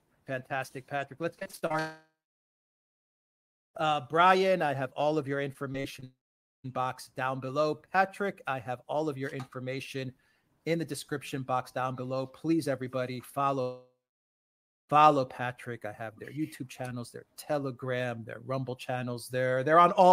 Fantastic, Patrick. Let's get started. Uh, Brian, I have all of your information box down below. Patrick, I have all of your information in the description box down below. Please, everybody, follow follow Patrick. I have their YouTube channels, their Telegram, their Rumble channels. They're they're on all